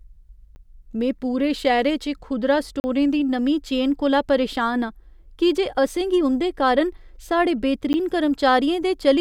में पूरे शैह्‌रे च खुदरा स्टोरें दी नमीं चेन कोला परेशान आं, की जे असें गी उं'दे कारण साढ़े बेह्तरीन कर्मचारियें दे चली